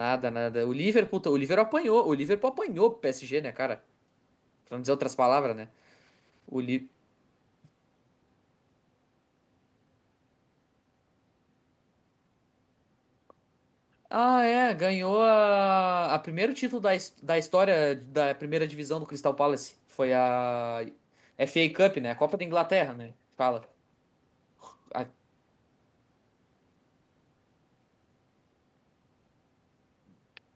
Nada, nada. O Liverpool, o Liverpool apanhou. O Liverpool apanhou pro PSG, né, cara? Pra não dizer outras palavras, né? O, Li... Ah, é, ganhou a, a primeiro título da, his- da história da primeira divisão do Crystal Palace. Foi a FA Cup, né? A Copa da Inglaterra, né? Fala. A-